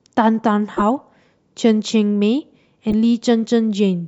Tan Tarn How Chen Cheng Mei and Lee Zhen Zhen Jane